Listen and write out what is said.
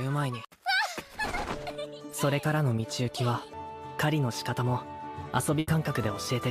う前にそれからの道行きは狩りの仕方も遊び感覚で教えて